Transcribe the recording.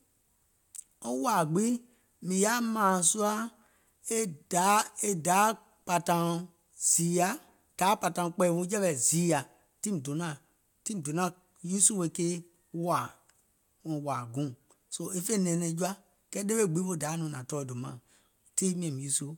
wɔŋ wȧȧ gbiŋ, mìŋ yaȧ mȧaŋ sùȧ e daàȧ pȧtȧùŋ zììyȧ, ɗaȧȧ pȧtȧùŋ kpɛ̀ɛ̀ùŋ jɛ̀wɛ̀ zììyȧ, tiŋ mìŋ donȧŋ uusù wèè ke wȧȧ, wèè wȧȧ guùŋ, soo e fè nɛɛnɛŋ jɔa, kɛɛ ɗewe gbiŋ wo Dayȧ nɔŋ nȧŋ tɔɔ̀ dòmaȧŋ, tiŋ miȧŋ uusù